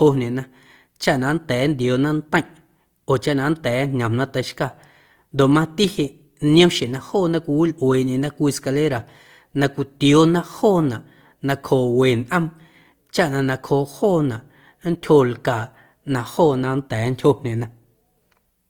nntyjondyena chaꞌ na nnda̱a̱ nntioona nteiⁿꞌ oo chaꞌ na nnda̱a̱ njñomna teiꞌxcaa ndoꞌ mti jeꞌ niom xjeⁿ na joona cwiwilꞌueeꞌndyena cwii scalera na cwitioona joonaꞌ nacjooꞌ we nꞌoom chaꞌ na nacjoo joonaꞌ nntyjo lcaaꞌ na joona nnda̱a̱ nntyjondyena.